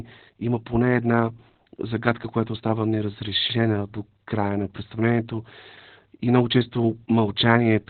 има поне една загадка, която остава неразрешена до края на представлението. И много често мълчанието,